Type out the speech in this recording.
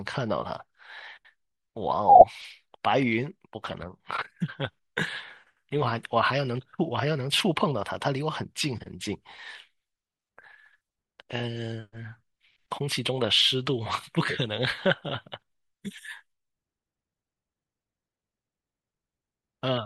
看到它。哇哦，白云不可能，因为我还我还要能触，我还要能触碰到它，它离我很近很近。嗯、空气中的湿度 不可能，嗯，